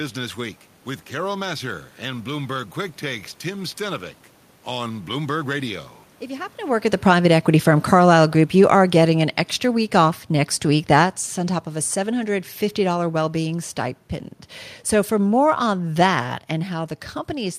Business Week with Carol Massar and Bloomberg Quick Takes Tim Stenovec on Bloomberg Radio. If you happen to work at the private equity firm Carlyle Group, you are getting an extra week off next week. That's on top of a $750 well being stipend. So, for more on that and how the company is